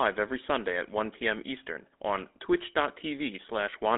live every Sunday at 1 p.m. Eastern on twitch.tv slash